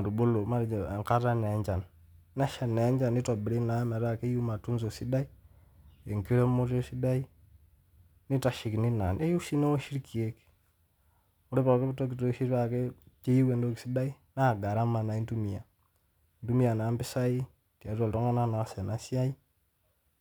atubulu matejo enkata naa enchan, nesha naa enchan neitobiri naa metaa keyeu matunso sidai enkiremore sidai neitashekini naa, neyeu sii neishi irkeek, ore pookin toki peisho taake keyeu entoki sidai naa gharama intumiya, intumiya naa mpisaii tiatua ltungana naa oas ena siaai,